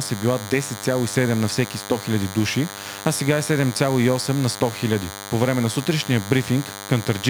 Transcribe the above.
е била 10,7 на всеки 100 000 души, а сега е 7,8 на 100 000. По време на сутрешния брифинг Кантърджиев